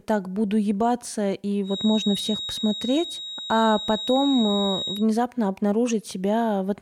так, буду ебаться, и вот можно всех посмотреть, а потом э, внезапно обнаружить себя в